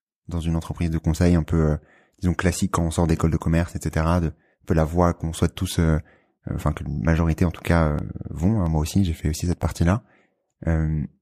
dans une entreprise de conseil un peu, disons, classique quand on sort d'école de commerce, etc., de, peu la voie qu'on souhaite tous, enfin que la majorité en tout cas vont, hein, moi aussi j'ai fait aussi cette partie-là,